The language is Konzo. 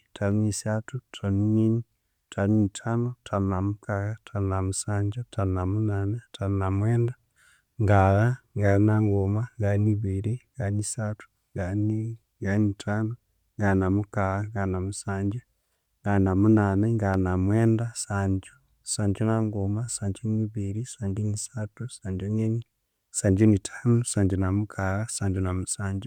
athanu ni sathu, athanu nini, athanu ni thanu, athanu na mukagha, athanu na musangyu, athanu na munani, athanu na mwenda, ngagha na nguma, ngagha ni biri, ngagha ni sathu, ngagha nini, ngagha ni thanu, ngagha na mukagha, ngagha na musangyu, ngagha na munani, ngagha na mwenda, sangyu, sangyu na nguma, sangyu ni biri, sangyu ni sathu, sangyu nini, sangyu ni thanu, sangyu na mukagha, sangyu na musangyu,